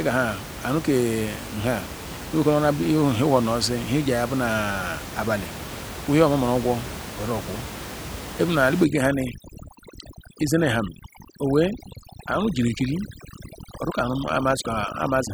gaha iwere ikeh iwu noh osisi ijo no nyeha bu na abali kuyam omumata ogwo even the ali-gbeke arni ezene ham aru jiri ejiri odika anu amaziko hah amaziha